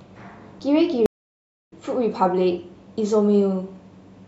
Kirei Kirei Food Republic Isomil